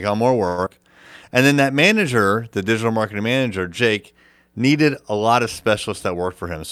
on more work. And then that manager, the digital marketing manager, Jake, needed a lot of specialists that worked for him. So